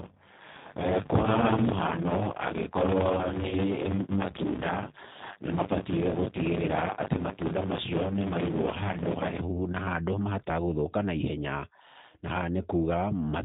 Kwa mũhano, angĩkorwo nĩ matunda nĩmabatiĩ gũtigĩrĩra atĩ matunda macio nĩmaigwo handũ hahehu na handũ mategũthũka naihenya. Na haha nĩ kuga matunda